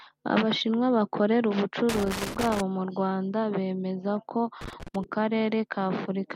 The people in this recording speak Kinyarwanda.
Abashinwa bakorera ubucuruzi bwabo mu Rwanda bemeza ko mu Karere ka Afurika